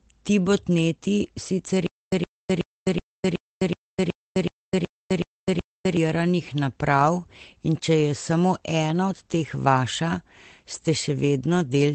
Ti botneti sicer kompromitiranih naprav in če je samo ena od teh vaša, ste še vedno del